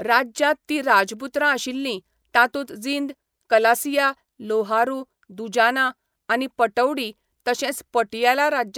राज्यांत जीं राजपुत्रां आशिल्लीं, तातूंत जिंद, कलसिया, लोहारू, दुजाना आनी पटौडी तशेंच पटियाला